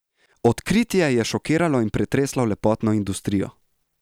Odkritje je šokiralo in pretreslo lepotno industrijo!